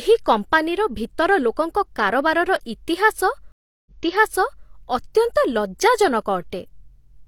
ଏହି କମ୍ପାନୀର ଭିତର ଲୋକଙ୍କ କାରବାରର ଇତିହାସ ଅତ୍ୟନ୍ତ ଲଜ୍ଜାଜନକ ଅଟେ।